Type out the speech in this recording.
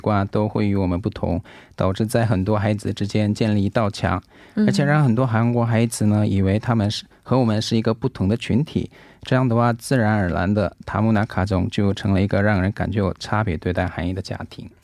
惯都会与我们不同，导致在很多孩子之间建立一道墙，而且让很多韩国孩子呢，以为他们是和我们是一个不同的群体。这样的话，自然而然的，塔木纳卡中就成了一个让人感觉有差别对待含义的家庭。